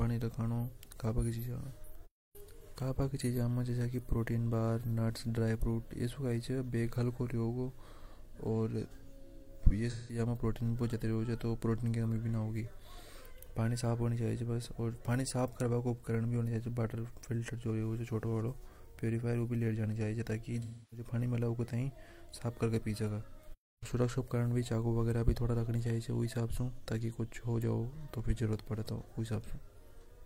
खाना की चीजोके बाद नट्स। ड्राय फूड ये चीजा में प्रोटीन भूत ज्यादा होवे छ। ।पानी साफ होनी चाहिए च यूको उपकरण भी आवे। छोटों वालों जीजा थाई पानी मेल लिए साफ करके पी सके क्यो उपकरण भी चाव उ हिसाब सु चाव।